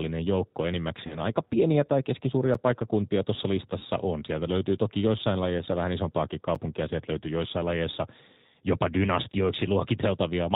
joukko enimmäkseen aika pieniä tai keskisuuria paikkakuntia tuossa listassa on. Sieltä löytyy toki joissain lajeissa vähän isompaakin kaupunkia, sieltä löytyy joissain lajeissa jopa dynastioiksi luokiteltavia